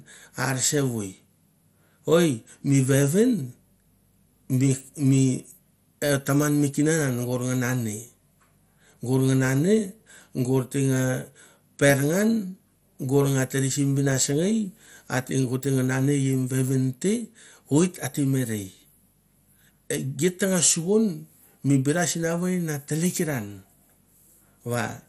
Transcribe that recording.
ar sevoi oi mi vevin e taman ma e kinan an gor nga nane, gor nga nane gor te nga per ngan gor ngan tere sim vinasngei a te gor te nane e i mi vevin te oit a te mi rei, geit ta ngas suvon mi binga sinavei na tlekiran va